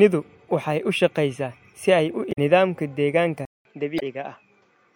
waxay u shaqeysaa si ay u nidaamka deegaanka dabiiciga ah.